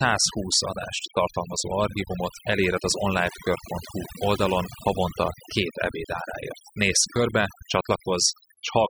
120 adást tartalmazó archívumot eléred az onlifekör.hu oldalon havonta két ebéd áráért. Nézz körbe, csatlakozz, és hallgass